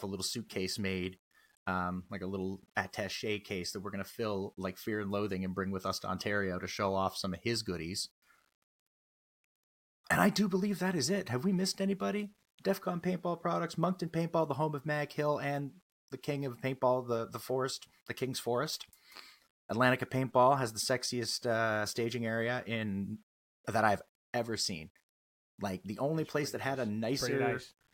a little suitcase made, um, like a little attache case that we're going to fill like Fear and Loathing and bring with us to Ontario to show off some of his goodies. And I do believe that is it. Have we missed anybody? DEFCON Paintball Products, Moncton Paintball, the home of Mag Hill, and the king of paintball, the, the forest, the king's forest. Atlantica Paintball has the sexiest uh, staging area in that I've ever seen. Like the only place that had a nicer, nice.